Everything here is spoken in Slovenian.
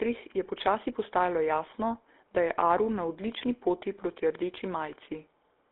je počasi postajalo jasno, da je Aru na odlični poti proti rdeči majici.